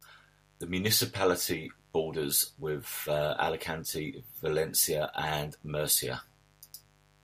The municipality borders with Alicante, Valencia and Murcia.